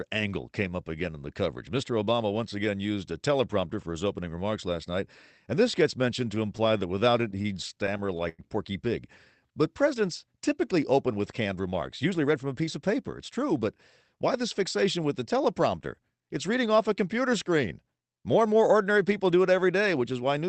angle came up again in the coverage. Mr. Obama once again used a teleprompter for his opening remarks last night, and this gets mentioned to imply that without it, he'd stammer like Porky Pig. But presidents typically open with canned remarks, usually read from a piece of paper. It's true, but why this fixation with the teleprompter? It's reading off a computer screen. More and more ordinary people do it every day, which is why